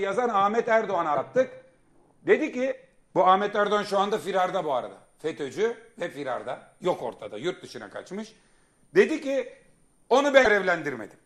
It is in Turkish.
yazan Ahmet Erdoğan'ı hatırlattık. Dedi ki bu Ahmet Erdoğan şu anda firarda bu arada. FETÖ'cü ve firarda. Yok ortada. Yurt dışına kaçmış. Dedi ki onu ben görevlendirmedim.